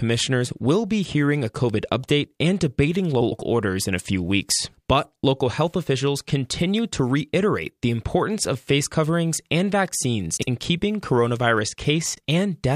Commissioners will be hearing a COVID update and debating local orders in a few weeks. But local health officials continue to reiterate the importance of face coverings and vaccines in keeping coronavirus case and death